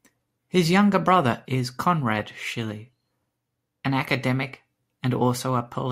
His younger brother is Konrad Schily, an academic and also a